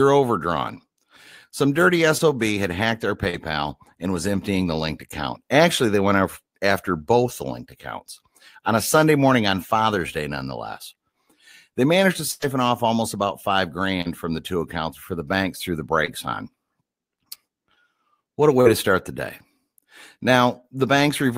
overdrawn. Some dirty SOB had hacked our PayPal and was emptying the linked account. Actually, they went after both the linked accounts on a Sunday morning on Father's Day, nonetheless. They managed to siphon off almost about five grand from the two accounts for the banks threw the brakes on. What a way to start the day. Now, the banks